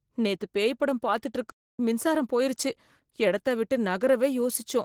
நேத்து பேய் படம் பார்த்துட்டு இருக்கும் மின்சாரம் போயிருச்சு, இடத்த விட்டு நகரவே யோசிச்சோம்.